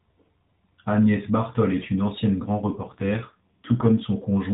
Agnès Bartoll est une ancienne grand reporter, tout comme son conjoint